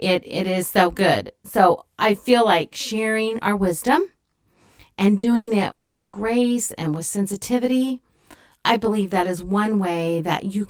it, it is so good. So I feel like sharing our wisdom and doing it grace and with sensitivity I believe that is one way that you